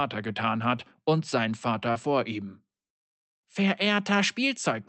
Vater getan hat und sein Vater vor ihm. Verehrter Spielzeugmacher,